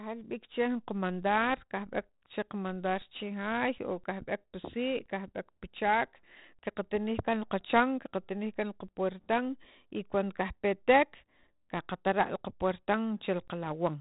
kajal b'iik che jun kamandar kajb'ek che qamandar kajb'eey cha qamandar chijaay, o kajb'eek pi sii', kajb'eek pi chaak qaqtinij kaan qachan qatinij kaan qapuertan y cuando kajpetek qatara' qapuertan chel qalawan.